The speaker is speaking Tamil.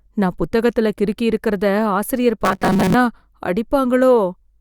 நான் புத்தகத்துல கிறுக்கியிருக்கறதை ஆசிரியர் பாத்தாங்கன்னா, அடிப்பாங்களோ..